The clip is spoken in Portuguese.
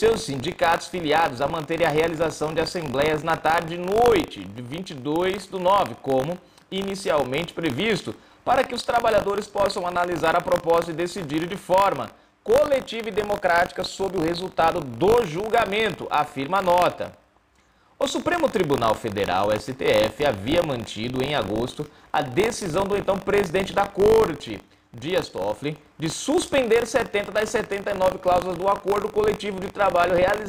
seus sindicatos filiados a manterem a realização de assembleias na tarde e noite de 22 do 9, como inicialmente previsto, para que os trabalhadores possam analisar a proposta e decidir de forma coletiva e democrática sobre o resultado do julgamento, afirma a nota. O Supremo Tribunal Federal, STF, havia mantido em agosto a decisão do então presidente da Corte, Dias Toffoli, de suspender 70 das 79 cláusulas do acordo coletivo de trabalho realizado